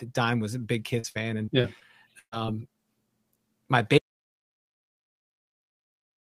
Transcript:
Dime was a big Kiss fan and yeah. um my bass I'm